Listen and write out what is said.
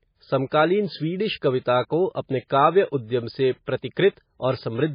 समकालीन स्वीडिश कविता को, अपने काव्य उद्यम से, प्रतिकृत, और समृद्ध